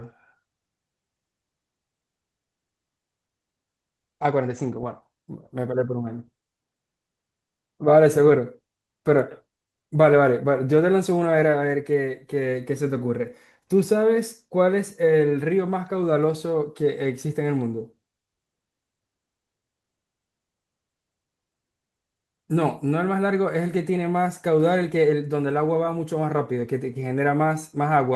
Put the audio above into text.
Ah, 45. bueno, me peleé por un año. Vale, seguro. Pero, vale, vale, vale. Yo te lanzo una a ver, a ver qué, qué, qué se te ocurre. ¿Tú sabes cuál es el río más caudaloso que existe en el mundo? No, no el más largo, es el que tiene más caudal, el que, el- donde el agua va mucho más rápido, que, te- que genera más, más agua